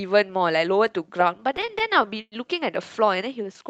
even more like lower to ground but then then I'd be looking at the floor and then he'll scold